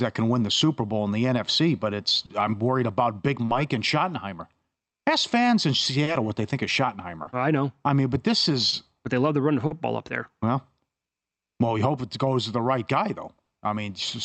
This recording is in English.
that can win the Super Bowl in the NFC, but it's I'm worried about Big Mike and Schottenheimer. Ask fans in Seattle what they think of Schottenheimer. I know. I mean, but this is. But they love the running football up there. Well, well, we hope it goes to the right guy, though. I mean,